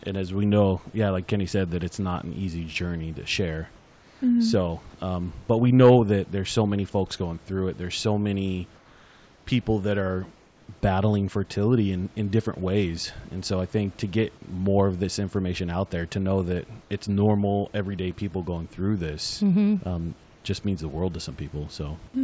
and as we know yeah like kenny said that it's not an easy journey to share mm-hmm. so um, but we know that there's so many folks going through it there's so many people that are battling fertility in, in different ways and so i think to get more of this information out there to know that it's normal everyday people going through this mm-hmm. um, just means the world to some people so